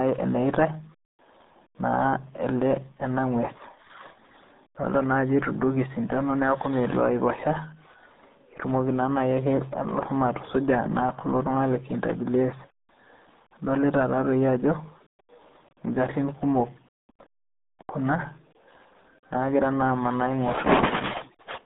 enayaitai naa ena ng'ues edol Ajo etudoki osindani neeku meelo aiposha kelo naaji asuj kulo tung'ana lee KWS adolita Ajo garin kumok Kuna nagira amanaa aing'or